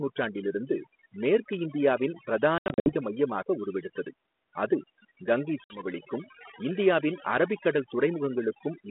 நூற்றாண்டிலிருந்து மேற்கு இந்தியாவின் பிரதான வணிக மையமாக உருவெடுத்தது, அது கங்கைச் சமவெளிக்கும் இந்தியாவின் அரபிக் கடல் துறைமுகங்களுக்கும்